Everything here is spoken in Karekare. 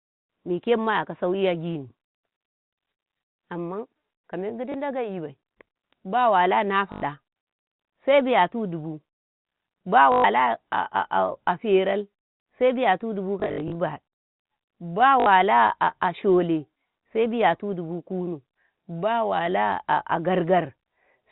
﻿Mike mayaka sauki agyini amman ka men giddi Ndageiyi bai, Nba wala nafaɗa sai bayatu dubu, ba wala aferou sai bayutu dubu ka dari baɗu, ba wala a'a sholi sai bayatu dubu kunu, ba wala a'a gar-gar